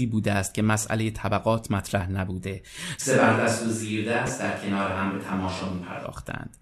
بوده است که مسئله طبقات مطرح نبوده زبردست و زیردست در کنار هم به تماشا می پرداختند